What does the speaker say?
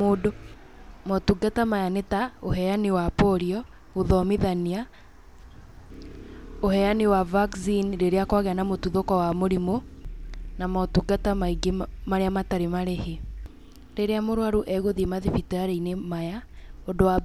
mũndũ. Motungata maya nĩ ta, ũheani wa porio, gũthomithania, ũheani wa vaccine rĩrĩa kwagĩa na mũtuthũko wa mũrimũ, na motungata maingĩ marĩa matarĩ marĩhi. Rĩrĩa mũrwaru egũthiĩ mathibitarĩ-inĩ maya, ũndũ wa